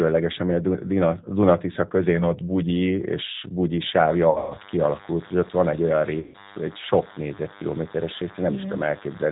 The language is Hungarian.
különleges, ami a Dunatisza közén ott Bugyi és Bugyi sávja alatt kialakult, hogy ott van egy olyan rész, egy sok négyzetkilométeres rész, én nem Igen. is tudom elképzelni.